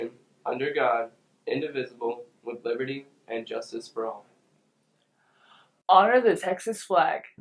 under God, indivisible, with liberty and justice for all. Honor the Texas flag.